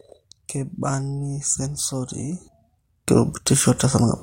Keibani sensory kirubutishoni te sarngab